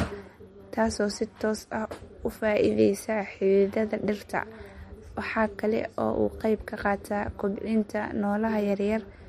taasoo si toos ah u faa’iideysa xididdada dhirta. Waxaa kale oo uu ka qayb qaataa kobcinta noolaha yaryar